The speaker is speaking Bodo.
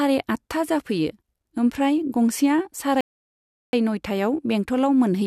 सारे आटथा जाफैयो, ओमफ्राय गंसेया साराय नइटायाव बेंटलाव मोनहैयो।